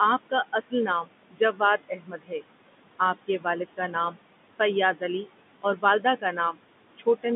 آپ کا اصل نام جواد احمد ہے آپ کے والد کا نام فیاض علی اور والدہ کا نام چھوٹن